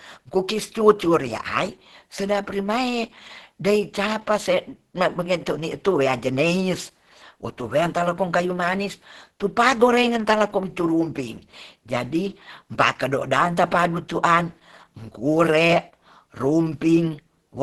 kukis cucurnya ai sedap remai dei capase ma mengento ni tu wea jenis wotu rentalekong kayu manis tu pa gorengen talako tuluimping jadi pakado tapadu tuan kule rumping